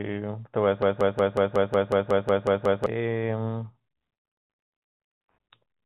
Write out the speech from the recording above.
te voy a hacer Em,